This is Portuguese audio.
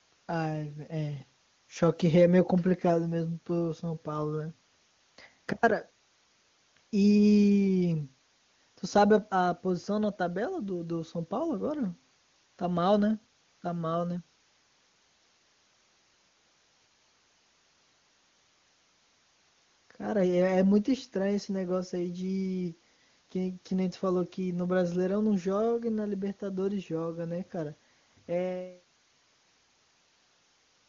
ai, é. Choque rei é meio complicado mesmo pro São Paulo, né? Cara, e tu sabe a, a posição na tabela do, do São Paulo agora? Tá mal, né? Tá mal, né? Cara, é é muito estranho esse negócio aí de. Que, que nem tu falou que no Brasileirão não joga e na Libertadores joga, né, cara? É, é muito doido que aconteça um